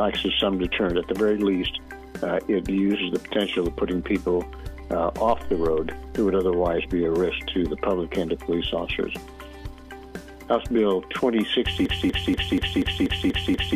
acts as some deterrent. At the very least, it uses the potential of putting people uh, off the road that would otherwise be a risk to the public and to police officers. House Bill 2062 bill